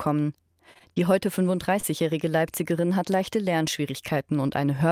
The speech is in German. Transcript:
bekommen. Die heute 35-jährige Leipzigerin hat leichte Lernschwierigkeiten und eine